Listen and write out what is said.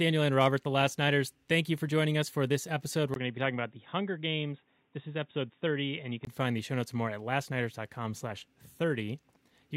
Daniel and Robert, the Last Nighters. Thank you for joining us for this episode. We're going to be talking about the Hunger Games. This is episode 30, and you can find the show notes and more at lastnighters.com slash 30. You